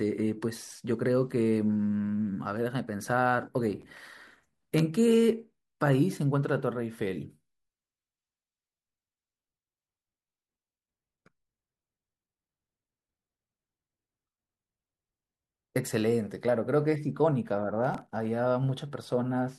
dice, eh, pues yo creo que, mm, a ver, déjame pensar, ok. ¿En qué país se encuentra la Torre Eiffel? Excelente, claro, creo que es icónica, ¿verdad? Había muchas personas.